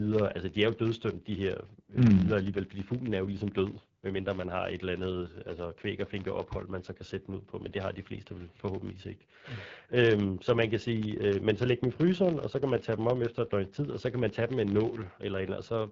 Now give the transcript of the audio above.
videre, altså de er jo dødstømt, de her øh, mm. midder alligevel, fordi fuglen er jo ligesom død, medmindre man har et eller andet altså kvæk og finke ophold, man så kan sætte den ud på, men det har de fleste forhåbentlig ikke. Mm. Øhm, så man kan sige, øh, men så lægger man fryseren, og så kan man tage dem om efter et døgns tid, og så kan man tage dem med en nål, eller, eller så